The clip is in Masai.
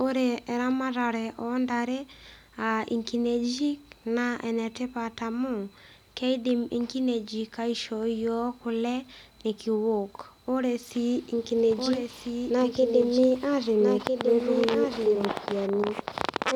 ore eramatare ontare aa inkinejik naa enetipat amu keidim inkinejik aishoo iyiok kule nikiwok ore sii inkinejik naa kidimi atimirr netumi iropiyiani